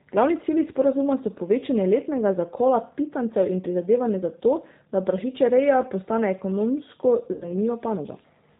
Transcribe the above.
Glavni cilji sporazuma so povečanje letnega zakola pitancev in prizadevanje za to, da prašičereja postane ekonomsko zanimiva panoga.